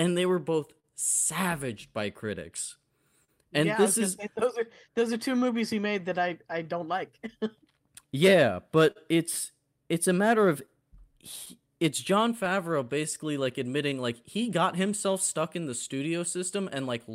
and they were both savaged by critics and yeah, this is say, those are those are two movies he made that I I don't like. Yeah, but it's it's a matter of he, it's Jon Favreau basically like admitting like he got himself stuck in the studio system and like